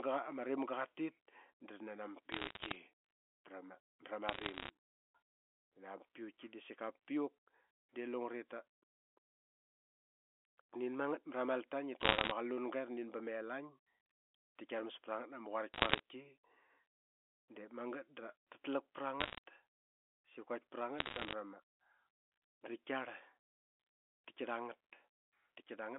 ma rimga qatit dranan ama piuktki mrama rim. Luqia ma piuktki de sika ma piuk de lungre ta nin mangat mrama itain i taquarl ama qalunga iranin bama ilain. Ta tkiarl mas prangat na ma quaritkauriktki de mangat dra tlak prangat. Ta sikuait prangat da samramam, dra tkiarl t atkiarl angat